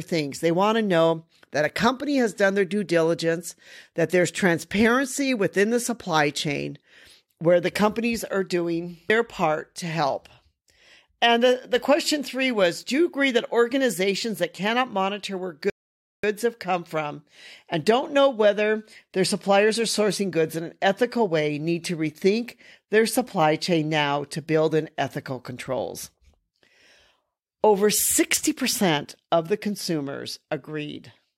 things. They want to know that a company has done their due diligence, that there's transparency within the supply chain. Where the companies are doing their part to help. And the, the question three was Do you agree that organizations that cannot monitor where goods have come from and don't know whether their suppliers are sourcing goods in an ethical way need to rethink their supply chain now to build in ethical controls? Over 60% of the consumers agreed